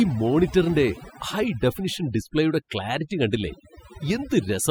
മോണിറ്ററിന്റെ high definition ഡിസ്പ്ലേയുടെ clarity കണ്ടില്ലേ, എന്ത് രസമാ!